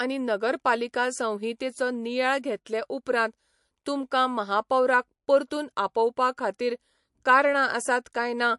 आनी नगरपालिका संहितेचो नियाळ घेतले उपरांत, तुमकां महापौराक परतून आपोवपा खातीर कारणां आसात काय ना